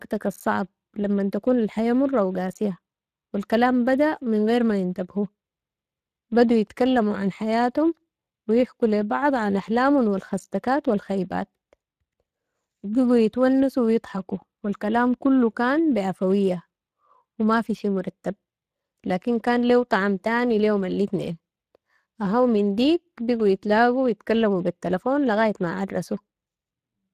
وقتك الصعب لما تكون الحياة مرة وقاسية والكلام بدأ من غير ما ينتبهوا بدوا يتكلموا عن حياتهم ويحكوا لبعض عن احلامهم والخستكات والخيبات، بيقوا يتونسوا ويضحكوا والكلام كلو كان بعفوية وما في شي مرتب لكن كان ليهو طعم تاني ليهم الاتنين اها و من ديك بيقوا يتلاقوا ويتكلموا بالتلفون لغاية ما عرسوا.